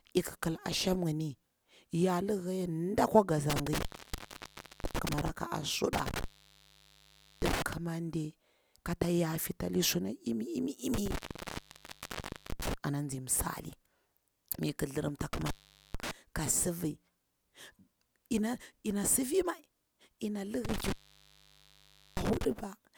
ik kil asham ngim ya lihay nɗa nɗa akwa ngaza raka'a suɗa, kimaɗe ƙata yafatali sunati imi imi ana tsi msali, mi ki thlirimta ka sifi ina, ina sifi mai ina litri huɗuba,